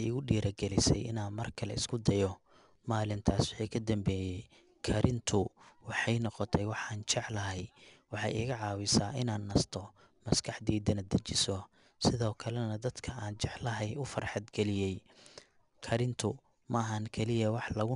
igudiragalisay inan markale iskudayo, malintas wixii kadambeye, karintu waxay nogotee wax an jeclaxay, waxay igacawisa inan nasto, maskaxdeydana dajiiso, sidhokale dadka an jeclaxay ufarxad galiyey, karintu maaxan kaliya wax